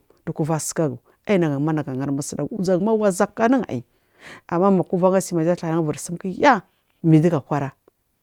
dukivan asuka gu uzoguma musudagu anun amma ma kuvan ase nagu akosum kya midigu a kwara